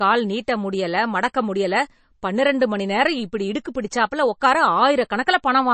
கால் நீட்ட முடியல, மடக்க முடியல, பன்னிரெண்டு மணி நேரம் இப்படி இடுக்கு பிடிச்சாப்ல உட்கார ஆயிரக்கணக்குல பணம்